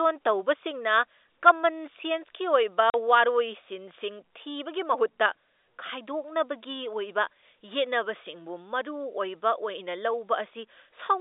ꯇꯧꯕꯁꯤꯡꯅ common ꯁꯦꯟꯁꯀꯤ ꯑꯣꯏꯕ ꯋꯥꯔꯣꯏꯁꯤꯟꯁꯤꯡ ꯊꯤꯕꯒꯤ ꯃꯍꯨꯠꯇ ꯈꯥꯏꯗꯣꯛꯅꯕꯒꯤ ꯑꯣꯏꯕ ꯌꯦꯠꯅꯕꯁꯤꯡꯕꯨ ꯃꯔꯨ ꯑꯣꯏꯕ ꯑꯣꯏꯅ ꯂꯧꯕ ꯑꯁꯤ